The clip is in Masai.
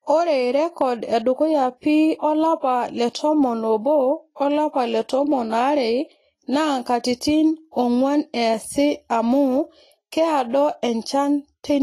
Ore rrekod edukuya pii olapa le tomon oobo o lapa le tomon aare naa nkatitin oong'wan eesi amuu keaado enchan teina